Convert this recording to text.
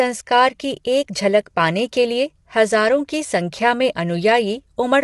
संस्कार की एक झलक पाने के लिए हजारों की संख्या में अनुयायी उमड़